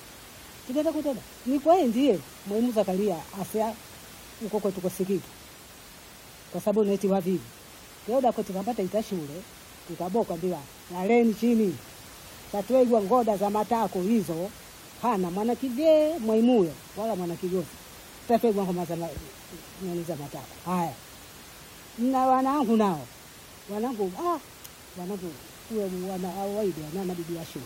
tigenga kutenda, ni kwei ndie mwaimu zakaria asya hukohuko tuko sikitu, kwa sabu ni eti wavivu, kieda koti la mbata ita shule, tikaboko kambia laleni chini, tatwegwa ngoda za matako hizo, kana mwana kivyee mwaimu uyo wala mwana kigosi, tasogwa kama za matako, haya nina wanangu nao, wanangu, wanangu kuwa ni wanaawaidiana na bibia shule,